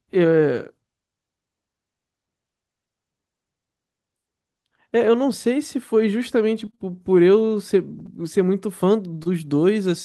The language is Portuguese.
é, É, eu não sei se foi justamente po- por, eu ser, ser muito fã dos dois,